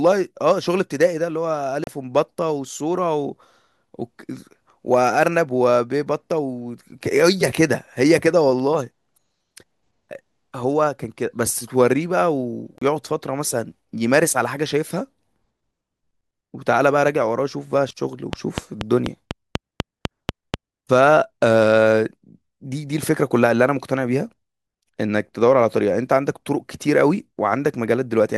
والله اه شغل ابتدائي ده اللي هو الف ومبطة والصورة و... و... وارنب وبيه بطة و... هي كده هي كده والله هو كان كده بس توريه بقى و- ويقعد فترة مثلا يمارس على حاجة شايفها وتعالى بقى راجع وراه شوف بقى الشغل وشوف الدنيا ف آه، دي دي الفكرة كلها اللي انا مقتنع بيها انك تدور على طريقة انت عندك طرق كتير قوي وعندك مجالات دلوقتي يعني